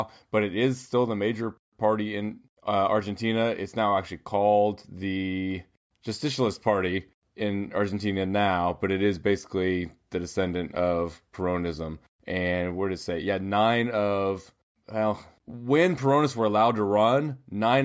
but it is still the major party in uh, Argentina. It's now actually called the Justicialist Party in Argentina now, but it is basically the descendant of Peronism. And where to say? Yeah, nine of well, when Peronists were allowed to run, nine